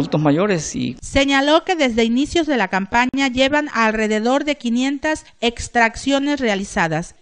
adultos mayores. Y... Señaló que desde inicios de la campaña llevan alrededor de 500 extracciones realizadas.